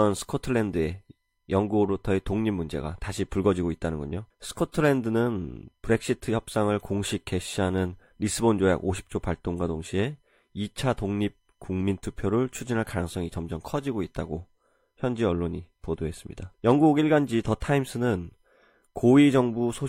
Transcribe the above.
스코틀랜드의 영국으로부터의 독립 문제가 다시 불거지고 있다는군요. 스코틀랜드는 브렉시트 협상을 공식 개시하는 리스본 조약 50조 발동과 동시에 2차 독립 국민 투표를 추진할 가능성이 점점 커지고 있다고 현지 언론이 보도했습니다. 영국 일간지 더 타임스는 고위 정부